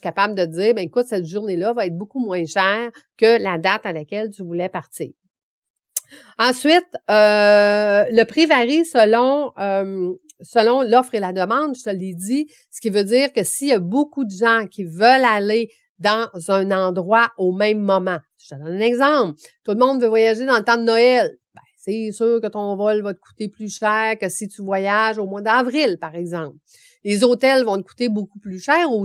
capable de dire, ben écoute, cette journée-là va être beaucoup moins chère que la date à laquelle tu voulais partir. Ensuite, euh, le prix varie selon euh, selon l'offre et la demande, je te l'ai dit, ce qui veut dire que s'il y a beaucoup de gens qui veulent aller dans un endroit au même moment. Je te donne un exemple. Tout le monde veut voyager dans le temps de Noël. C'est sûr que ton vol va te coûter plus cher que si tu voyages au mois d'avril, par exemple. Les hôtels vont te coûter beaucoup plus cher